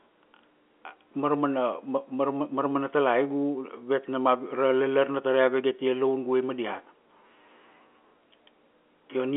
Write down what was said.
mara mana ma ra mana talaigu ra lalar na tarai ave ga tia laun guvai ma diat. Io